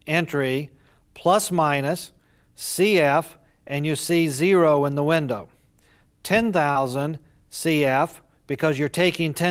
entry, plus minus, CF, and you see zero in the window. 10,000 CF, because you're taking